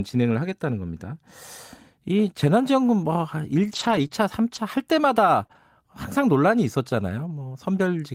진행을 하겠다는 겁니다. 이 재난지원금 뭐 1차, 2차, 3차 할 때마다 항상 논란이 있었잖아요. 뭐 선별